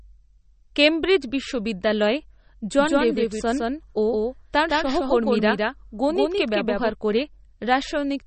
Cambridge বিশ্ববিদ্যালয়ে John Davidson ও তাঁর সহকর্মীরা গণিতকে ব্যবহার করে রাসায়নিক